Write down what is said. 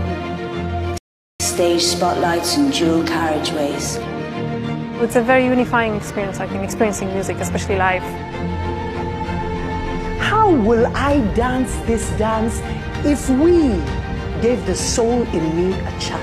Stage spotlights and dual carriageways it's a very unifying experience, I think, experiencing music, especially live. How will I dance this dance if we gave the soul in me a